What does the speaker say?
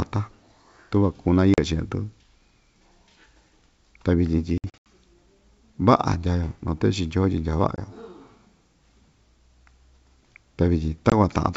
tatan tuu vacuna yɨ'ɨ‑chi ñatu ta vityin tyi va'a ndyaa‑yo ma ta'vi chii ndyoo tyi ndya va'a‑yo ta vityin takuan ta'an